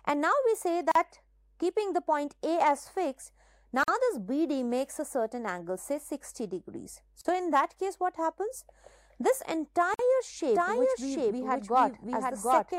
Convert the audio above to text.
And now we say that keeping the point A as fixed, now this BD makes a certain angle say 60 degrees. So, in that case what happens? This entire shape which we, we had got as the second